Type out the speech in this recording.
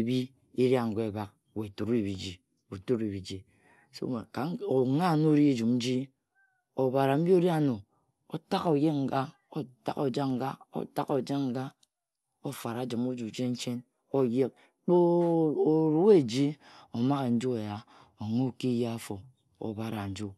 ebhi e ri ago ebhak. We tuu biji, otue bhiji. Ongha na ori ejim nji obhara. mbi ori ano o tagha o yeg nga, otagha o jak nga, o tangha, ofara ajum oju chen chen. Kpe o o rue eji o amghe nju e ya, ongha oki ye afo, o bha a nju